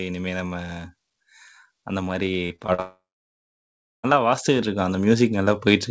இனிமேல் நம்ம அந்த மாதிரி பாடக்கூடாது நல்லா வாசிச்சுட்டு இருக்கான் அந்த மியூசிக் நல்லா போயிட்டுருக்கு